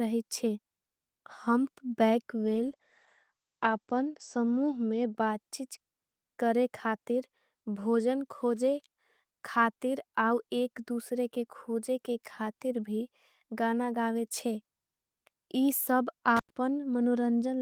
रहेच्छे। हम्पबैकवेल आपन समुह में बाचिच करे खातिर, भोजन खोजे खातिर और एक दूसरे के खोजे के खातिर भी गाना गावेच्छे। इस सब आपन मनुरंजनला